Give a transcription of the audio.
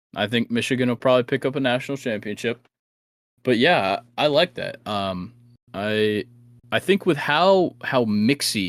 I think Michigan will probably pick up a national championship. But yeah, I, I like that. Um, I I think with how how mixy